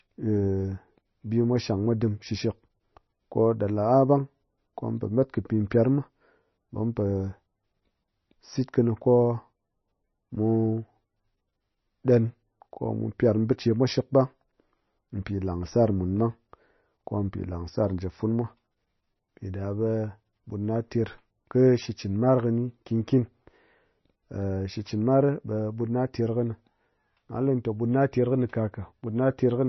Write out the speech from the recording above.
bimwa shang mwa dim shikshik ko ɗa la'aɓang ko gha po mat kɨ pi pyerm ɓe mun po sit kini ko mu ɗen ko mu pyerm bichemwa kishik ɓang pi langsar mun ɓang ko pi langsar jap funumwa, piɓaɓe ɓut na ter kɨ shikchɨn mar kini nkin nkin, shikchɨn mar ɓe ɓutna ter kɨni ka̱ ka ɓut na ter kɨni